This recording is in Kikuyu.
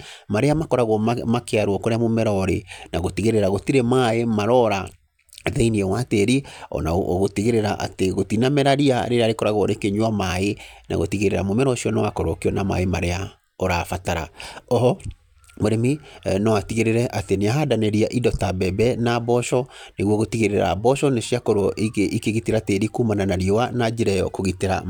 marĩa makoragwo makĩarwo kũrĩa mũmera ũrĩ, na gũtigĩrĩra gũtirĩ maĩ marora thĩiniĩ wa tĩri, ona gũtigĩrĩra atĩ gũtinamera ria rĩrĩa rĩkoragwo rĩkĩnyua maĩ, na gũtigĩrĩra mũmera ũcio nĩ wakorwo ũkĩona maĩ marĩa ũrabatara. Oho, mũrĩmi no atigĩrĩre atĩ nĩ ahandanĩria indo ta mbembe na mboco, nĩguo gũtigĩrĩra mboco nĩ ciakorwo ikĩgitĩra tĩri kumana na riũa na njĩra ĩyo kũgitĩra